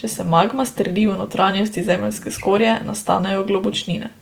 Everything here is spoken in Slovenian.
Če se magma strdi v notranjosti zemeljske skorje, nastanejo globočnine.